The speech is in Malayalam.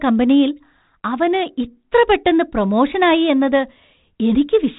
കമ്പനിയിൽ അവനു ഇത്ര പെട്ടെന്ന് പ്രൊമോഷന്‍ ആയി എന്നത് എനിക്ക്